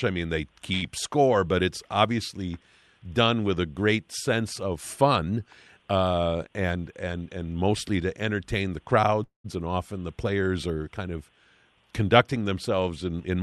I mean, they keep score, but it's obviously done with a great sense of fun. Uh, and and and mostly to entertain the crowds, and often the players are kind of conducting themselves in, in